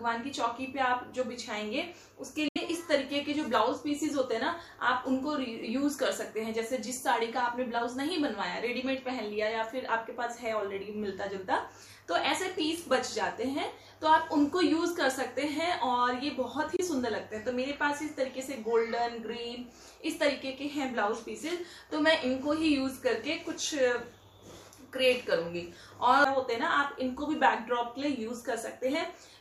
भगवान की चौकी पे आप जो बिछाएंगे उसके लिए इस तरीके के जो ब्लाउज पीसीज होते हैं ना आप उनको यूज़ कर सकते हैं जैसे जिस साड़ी का आपने ब्लाउज नहीं बनवाया रेडीमेड पहन लिया या फिर आपके पास है ऑलरेडी मिलता जुलता तो ऐसे पीस बच जाते हैं तो आप उनको यूज़ कर सकते हैं और ये बहुत ही सुंदर लगते हैं तो मेरे पास इस तरीके से गोल्डन ग्रीन इस तरीके के हैं ब्लाउज पीसेज तो मैं इनको ही यूज़ करके कुछ क्रिएट करूंगी और होते हैं ना आप इनको भी बैकड्रॉप के लिए यूज़ कर सकते हैं